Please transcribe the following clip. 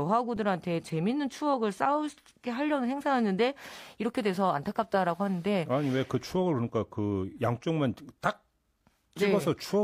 여하구들한테 재밌는 추억을 쌓게 하려는 행사였는데 이렇게 돼서 안타깝다라고 하는데 아니 왜 그 추억을 그러니까 그 양쪽만 딱 찍어서 네. 추억을